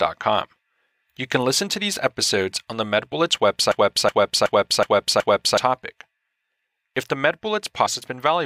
You can listen to these episodes on the MedBullets website topic. If the MedBullets podcast has been valuable